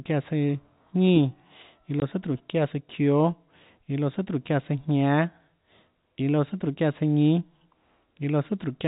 çiáã tsùâjñínã. iã loúã tsùàtróhå çiáã tsùâ çióâ. iã loúã tsùà tróhå çiáã tsùâ jñánâ. iã loúã tsùàtróhå çiáã tsùâ ñínâ. iã loúã tsùàtróhå çiáã